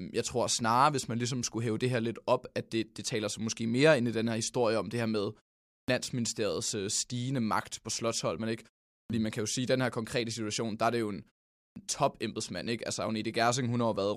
jeg tror snarere, hvis man ligesom skulle hæve det her lidt op, at det, det taler sig måske mere ind i den her historie om det her med Finansministeriets øh, stigende magt på Slottsholm, men ikke? Fordi man kan jo sige, at i den her konkrete situation, der er det jo en en top embedsmand. Ikke? Altså Agnete Gersing, hun har været